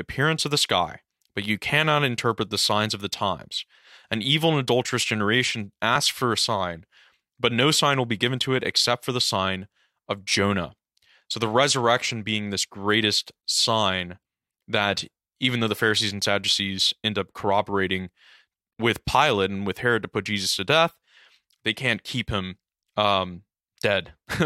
appearance of the sky, but you cannot interpret the signs of the times. An evil and adulterous generation asks for a sign, but no sign will be given to it except for the sign of Jonah. So the resurrection being this greatest sign that even though the Pharisees and Sadducees end up corroborating with Pilate and with Herod to put Jesus to death, they can't keep him um, dead.